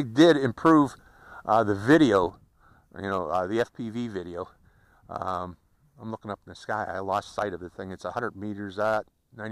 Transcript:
did improve uh, the video, you know, uh, the FPV video. Um, I'm looking up in the sky. I lost sight of the thing. It's 100 meters out,